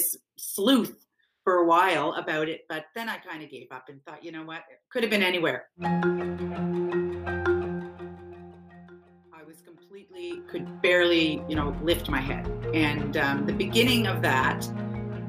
this sleuth for a while about it, but then I kind of gave up and thought, you know what, it could have been anywhere. I was completely, could barely, you know, lift my head. And um, the beginning of that